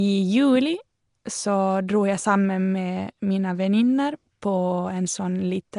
I juli så dro jeg sammen med mine venninner på en sånn liten